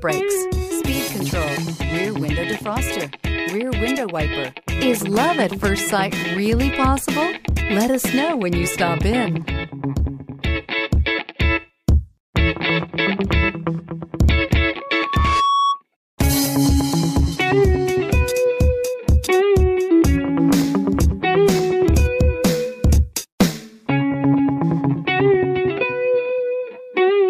brakes, Control, Rear Window Defroster, Rear Window Wiper. Is love at first sight really possible? Let us know when you stop in.